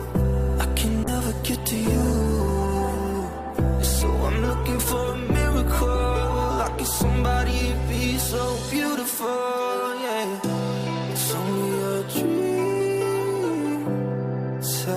I can never get to you So I'm looking for a miracle Like it's somebody be so beautiful